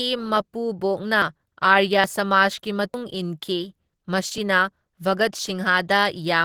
ꯃꯄꯨꯕꯣꯛꯅ ꯑꯥꯔꯌꯥ ꯁꯃꯥꯖꯒꯤ ꯃꯇꯨꯡ ꯏꯟꯈꯤ, ꯃꯁꯤꯅ ꯚꯒꯠ ꯁꯤꯡꯍꯗ ꯌꯥꯝꯅ